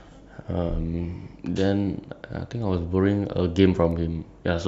so ya that time I was asking my uh like I was borrowing something from my